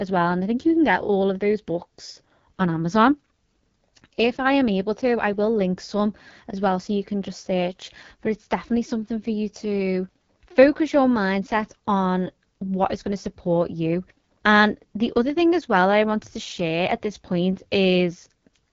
as well. And I think you can get all of those books on Amazon. If I am able to, I will link some as well so you can just search, but it's definitely something for you to focus your mindset on what is going to support you and the other thing as well that I wanted to share at this point is